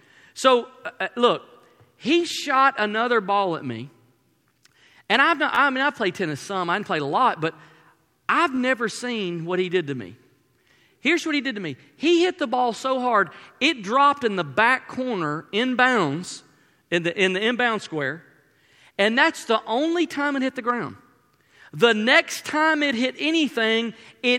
So, uh, uh look, he shot another ball at me and I've not, I mean, I tennis some, I have played a lot, but I've never seen what he did to me. Here's what he did to me he hit the ball so hard, it dropped in the back corner inbounds, in the, in the inbound square, and that's the only time it hit the ground. The next time it hit anything, it